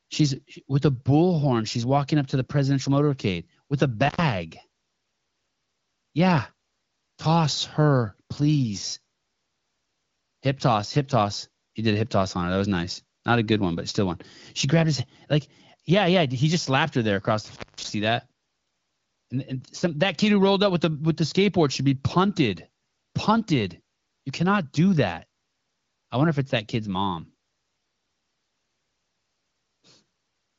She's with a bullhorn. She's walking up to the presidential motorcade with a bag. Yeah. Toss her, please. Hip toss, hip toss. He did a hip toss on her. That was nice. Not a good one, but still one. She grabbed his like, yeah, yeah. He just slapped her there across see that? And, and some that kid who rolled up with the with the skateboard should be punted, punted. You cannot do that. I wonder if it's that kid's mom.